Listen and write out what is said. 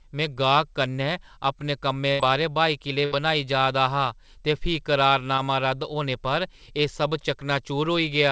में गाह्‌कै कन्नै अपने कम्मै बारै ब्हाई किले बनाऽ जा दा हा ते फ्ही करारनामा रद्द होने पर एह् सब चकनाचूर होई गेआ।